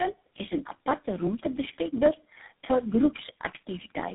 is in aparte rûmte beskikber foar groepsaktiviteiten.